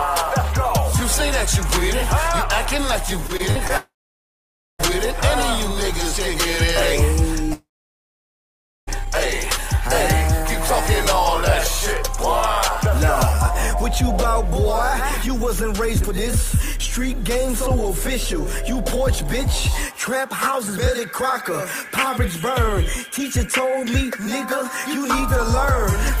You say that you with it, you acting like you with it. You with it, Any then you niggas can get it. Eh? wasn't raised for this. Street game so official. You porch bitch. Trap houses Betty Crocker. Porridge burn. Teacher told me, nigga, you need to learn.